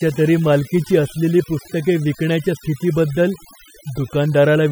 तरी मालकीची असलेली पुस्तके विकण्याच्या स्थितीबद्दल दुकानदाराला